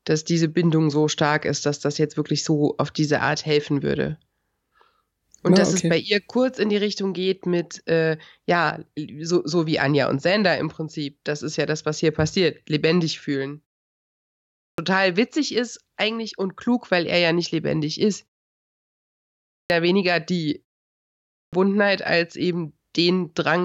dass diese Bindung so stark ist, dass das jetzt wirklich so auf diese Art helfen würde. Und ja, dass okay. es bei ihr kurz in die Richtung geht mit, äh, ja, so, so wie Anja und Sander im Prinzip. Das ist ja das, was hier passiert. Lebendig fühlen. total witzig ist eigentlich und klug, weil er ja nicht lebendig ist. da weniger die Verbundenheit als eben den Drang